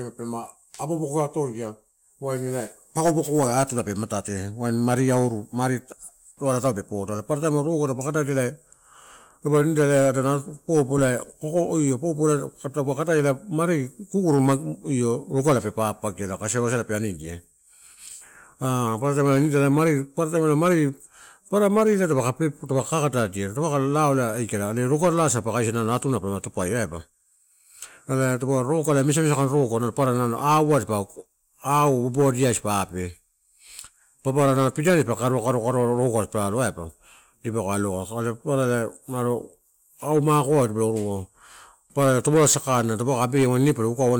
pelama aboaboko toria, waini ela. Papakoai tuna pe matate, mari auru marotoala taulo e podo paparataim roga taupe kadaia dapaua nida adana popoko elai popo taupe kadaia elai mari kuru ogara pe papagiela kasi wasala pe anidia. paparataim nida ela mari, paparataim mari lai papara mari ela pokakadadia taupe palo lao elai aikala are rogalasa pe kaisia atuna pelo tupaia aiba. Ela tapuroga ela misamisa kain roga, papara au ko auboboa diaisa dipa be. Papara pidani dipa o karoa-karoa-karoa lago roga dipa alo aiba aka dipaukai alo. Are papara umano au makoai papara torola sakai taupe kai abeia ela wain ine palo ukau wain